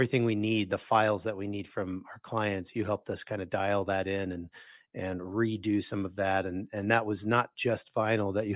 everything we need, the files that we need from our clients. You helped us kind of dial that in and and redo some of that. And and that was not just vinyl that you